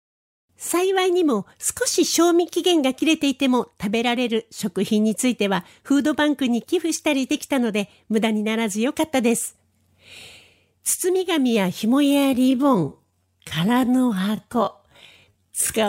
幸いにも少し賞味期限が切れていても食べられる食品についてはフードバンクに寄付したりできたので無駄にならず良かったです。包み紙や紐やリボン、空の箱、使